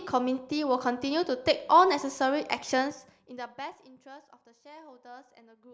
committee will continue to take all necessary actions in the best interest of the shareholders and the